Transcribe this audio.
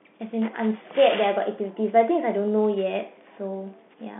as in I'm scare that got activities but I think I don't know yet so ya